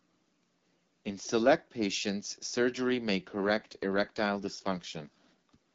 In select patients surgery may correct erectile dysfunction.